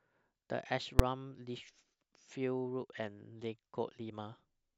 The Ashram Lichfield Road and Lengkok Lima